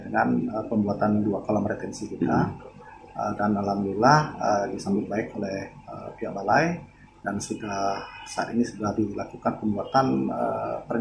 dengan uh, pembuatan dua kolam retensi kita uh, dan alhamdulillah uh, disambut baik oleh Eh, pihak balai dan sudah saat ini sudah dilakukan pembuatan uh,